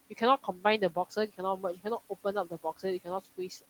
you cannot combine the boxes you cannot merge you cannot open up the boxes you cannot squeeze